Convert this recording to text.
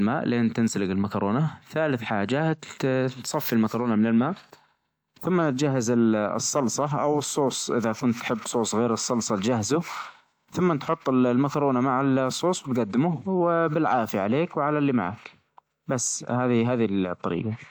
الماء لين تنسلق المكرونة، ثالث حاجة تصفي المكرونة من الماء، ثم تجهز الصلصة أو الصوص إذا كنت تحب صوص غير الصلصة تجهزه، ثمن تحط المكرونة مع الصوص وتجدمه وبالعافية عليك وعلى اللي معك، بس هذي-هذي الطريجة.